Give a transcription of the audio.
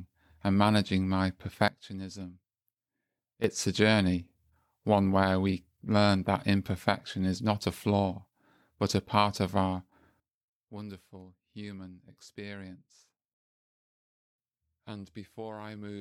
and managing my perfectionism. It's a journey, one where we learn that imperfection is not a flaw, but a part of our wonderful human experience. And before I move